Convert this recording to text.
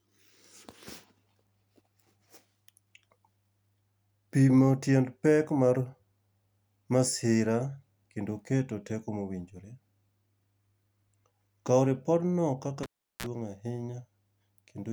Pimo tiend pek mar masira, kendo keto teko mowinjore. Kao ripodno kaka duong' ahinya kendo